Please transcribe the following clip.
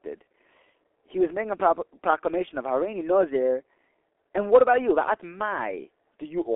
he was making a pro- proclamation of Harini Nozir. And what about you? At my, Do you